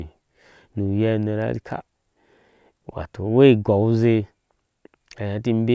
nu uyɛ uner, ha ati ka wato we gou ze aheti